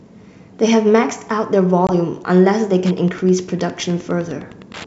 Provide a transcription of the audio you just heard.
they have maxed out their volume unless they can increase production further